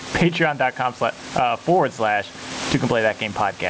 patreon.com slash, uh, forward slash two can play that game podcast.